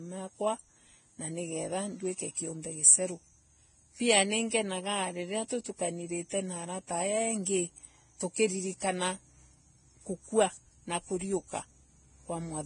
meviamakwa tutuike kindu giceru pia ningenaga viviria tutukunite na avata akwa engi tukiririkana gukua na kuriuka kwa mwathani